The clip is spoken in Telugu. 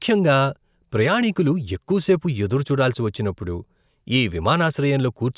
ముఖ్యంగా ప్రయాణీకులు ఎక్కువ సేపు ఎదురుచూడాల్సి వచ్చినప్పుడు, ఈ విమానాశ్రయంలో